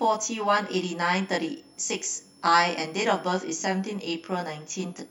four T one eighty nine thirty six I and date of birth is seventeen April nineteenth